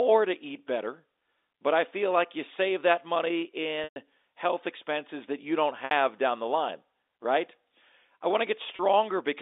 more to eat better, but I feel like you save that money in health expenses that you don't have down the line, right? I want to get stronger because